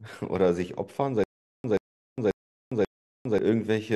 oder sich opfern, seine irgendwelche